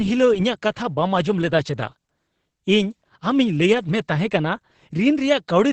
ᱦᱤᱞᱚᱜ ᱤᱧᱟᱜ ᱠᱟᱛᱷᱟ ᱵᱟᱢ ᱟᱸᱡᱚᱢ ᱞᱮᱫᱟ ᱪᱮᱫᱟᱜ ? ᱤᱧ ᱟᱢᱤᱧ ᱞᱟᱹᱭᱟᱫ ᱢᱮ ᱛᱟᱦᱮᱸᱠᱟᱱᱟ ᱨᱤᱱ ᱨᱮᱭᱟᱜ ᱠᱟᱹᱣᱰᱤᱛᱮ